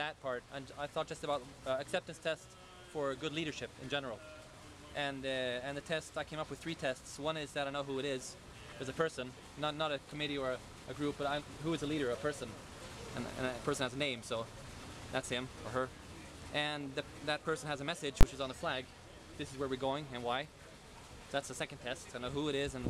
that part. And I thought just about uh, acceptance tests for good leadership in general. And, uh, and the test, I came up with three tests. One is that I know who it is as a person, not, not a committee or a, a group, but I'm, who is a leader, a person. And, and a person has a name, so that's him or her. And the, that person has a message, which is on the flag. This is where we're going and why. So that's the second test, to know who it is and